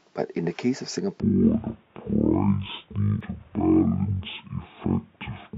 but in the case of Singapore all the price needs to balance effectiveness